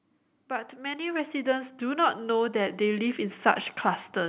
but many residents do not know that they live in such clusters